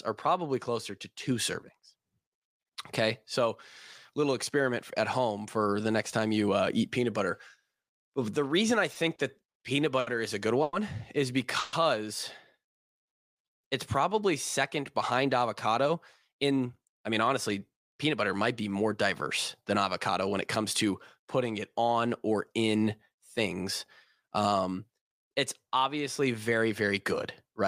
are probably closer to two servings. Okay. So, little experiment at home for the next time you uh, eat peanut butter. the reason I think that peanut butter is a good one is because it's probably second behind avocado in I mean honestly peanut butter might be more diverse than avocado when it comes to putting it on or in things. Um, it's obviously very, very good, right?